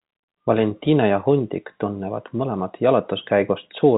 Valentina ja Hundik tunnevad mõlemad jalutuskäigust